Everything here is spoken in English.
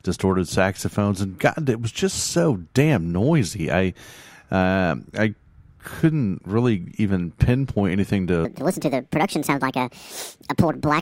distorted saxophones, and God, it was just so damn noisy. I, uh, I couldn't really even pinpoint anything to, to listen to. The production sounded like a a poor black